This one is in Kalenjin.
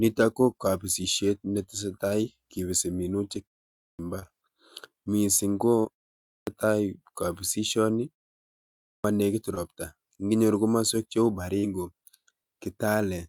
Nitok ko kabisisiet netesetai kibisi minutik imbar. Missing ko tesetai kabisisioni monekit robta. Nginyoru komaswek cheu Baringo, Kitale